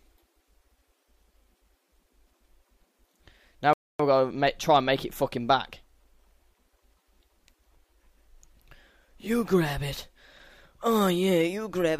Now we've got to make, try and make it fucking back. You grab it. Oh, yeah, you grab